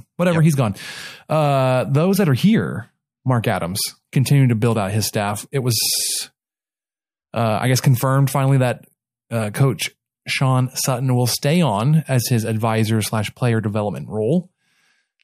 whatever, yep. he's gone. Uh, those that are here, Mark Adams continued to build out his staff. It was uh, I guess, confirmed finally that uh, coach Sean Sutton will stay on as his advisor slash player development role